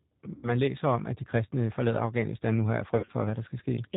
man læser om, at de kristne forlader Afghanistan nu her af frygt for, hvad der skal ske.